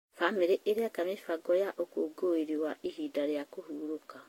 Bamĩrĩ ĩreka mĩbango ya ũkũngũĩri wa ihinda rĩa kũhurũka.